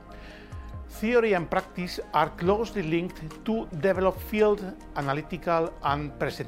Theory and practice are closely linked to develop field, analytical and